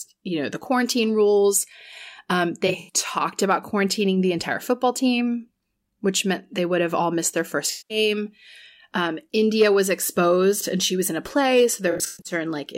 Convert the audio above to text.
you know, the quarantine rules. Um, they talked about quarantining the entire football team, which meant they would have all missed their first game. Um, India was exposed and she was in a play, so there was concern like